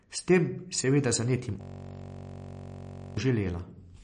S tem seveda zanetim to želela.